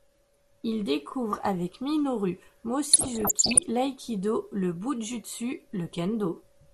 Il découvre avec Minoru Mochizuki l'aïkido, le bo-jutsu, le kendo.